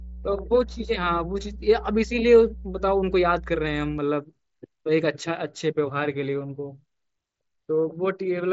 तो वो चीजें हाँ वो चीज ये अब इसीलिए बताओ उनको याद कर रहे हैं हम मतलब एक अच्छा अच्छे व्यवहार के लिए उनको तो वो टी-